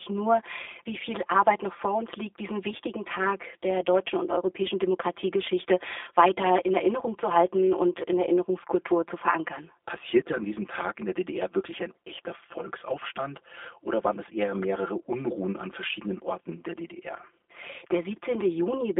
nur, wie viel Arbeit noch vor uns liegt, diesen wichtigen Tag der deutschen und europäischen Demokratiegeschichte weiter in Erinnerung zu halten und in Erinnerungskultur zu verankern. Passierte an diesem Tag in der DDR wirklich ein echter Volksaufstand oder waren es eher mehrere Unruhen an verschiedenen Orten der DDR? Der 17. Juni